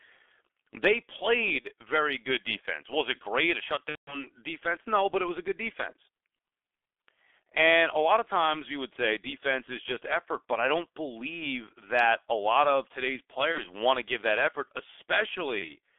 They played very good defense. Was it great a shutdown defense? No, but it was a good defense. And a lot of times you would say defense is just effort, but I don't believe that a lot of today's players want to give that effort, especially –